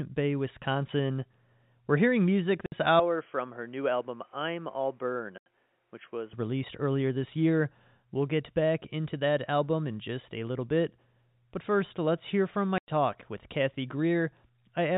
Bay, Wisconsin. We're hearing music this hour from her new album, I'm All Burn, which was released earlier this year. We'll get back into that album in just a little bit. But first, let's hear from my talk with Cathy Grier. I asked